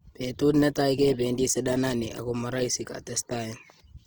"Betut netai kebedi sidanani ako moroisi"katestai.